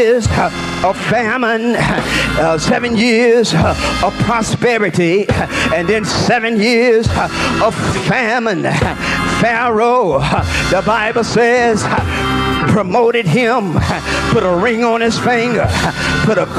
years of famine, uh, seven years of prosperity, and then seven years of famine. Pharaoh, the Bible says, promoted him, put a ring on his finger, put a